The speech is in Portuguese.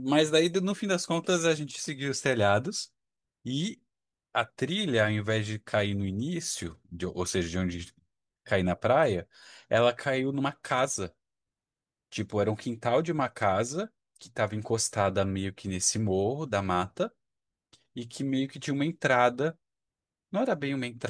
mas daí, no fim das contas, a gente seguiu os telhados e a trilha, ao invés de cair no início, de- ou seja, de onde cair na praia, ela caiu numa casa. Tipo, era um quintal de uma casa que estava encostada meio que nesse morro da mata e que meio que tinha uma entrada Não era bem uma